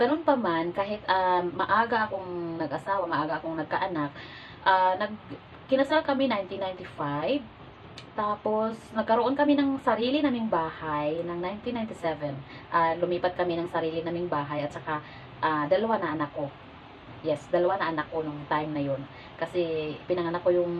ganun pa man, kahit uh, maaga akong nag-asawa, maaga akong nagkaanak, uh, nag, kinasal kami 1995, tapos, nagkaroon kami ng sarili naming bahay ng 1997. Uh, ah, lumipat kami ng sarili naming bahay at saka uh, dalawa na anak ko. Yes, dalawa na anak ko nung time na yon Kasi pinanganak ko yung